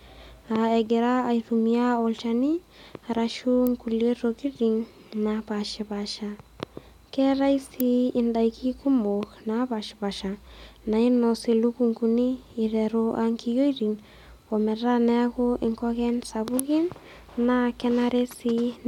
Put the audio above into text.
aa egira aitumia olchani arashu nkulie tokitin napashapasha naa ketae indaiki kumok napashapasha nainos ilukunguni interu aa nkiyiotin ometaa neaku nkoken sapukin naa kenare sii